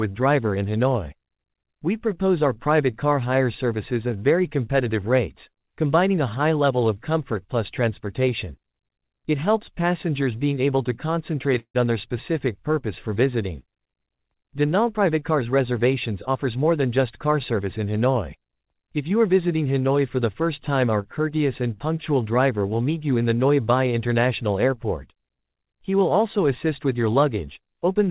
with driver in Hanoi. We propose our private car hire services at very competitive rates, combining a high level of comfort plus transportation. It helps passengers being able to concentrate on their specific purpose for visiting. Danang Private Cars Reservations offers more than just car service in Hanoi. If you are visiting Hanoi for the first time, our courteous and punctual driver will meet you in the Noi Bai International Airport. He will also assist with your luggage, open